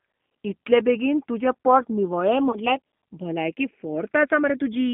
इतलें बेगीन तुजें पोट निवळ्ळें म्हटल्यार भलायकी फॉर्त आसा मरे तुजी.